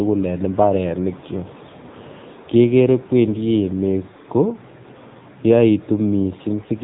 en mbarenikyok, kegere kwendi emet ko yoitu missing